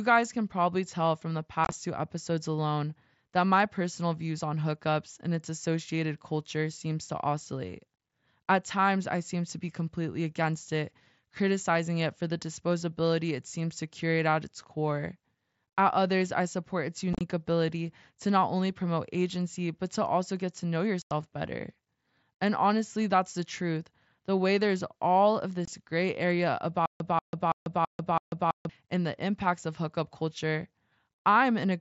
guys can probably tell from the past two episodes alone that my personal views on hookups and its associated culture seems to oscillate. At times I seem to be completely against it, criticizing it for the disposability it seems to curate at its core. At others, I support its unique ability to not only promote agency, but to also get to know yourself better. And honestly, that's the truth. The way there's all of this gray area about and the impacts of hookup culture, I'm in a